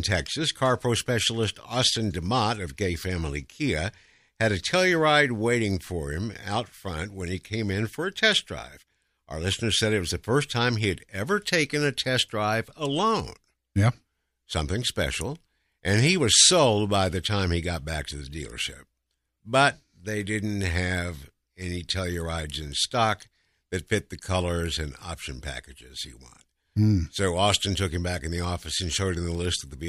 Texas, car pro specialist Austin DeMott of Gay Family Kia had a Telluride waiting for him out front when he came in for a test drive. Our listener said it was the first time he had ever taken a test drive alone. Yeah. Something special. And he was sold by the time he got back to the dealership. But they didn't have any Tellurides in stock that fit the colors and option packages he wanted. Mm. So Austin took him back in the office and showed him the list of the